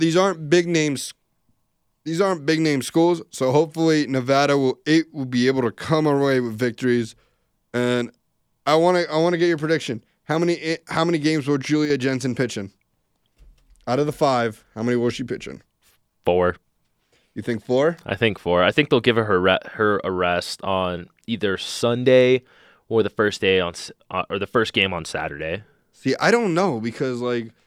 these aren't big name these aren't big name schools, so hopefully Nevada will it will be able to come away with victories. And I want to I want to get your prediction. How many eh, how many games will Julia Jensen pitch in? Out of the five, how many will she pitch in? Four. You think four? I think four. I think they'll give her her, her arrest on either Sunday or the first day on uh, or the first game on Saturday. See, I don't know because like